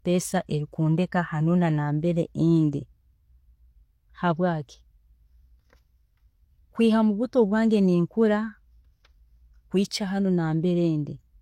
ipeesa erikunteeka hanuuna nambere ndi, habwaaki, kwiiha mubuto bwange ninkura kuhikya nahanu nambere ndi,